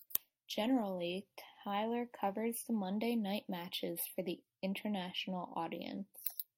Generally Tyler covers the Monday night matches for the international audience.